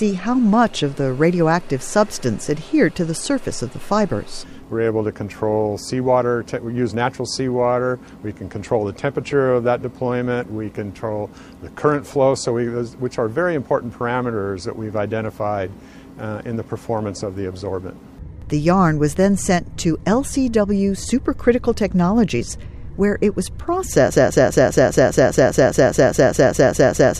see how much of the radioactive substance adhered to the surface of the fibers. We're able to control seawater, we use natural seawater, we can control the temperature of that deployment, we control the current flow, so we, which are very important parameters that we've identified uh, in the performance of the absorbent. The yarn was then sent to LCW Supercritical Technologies, where it was processed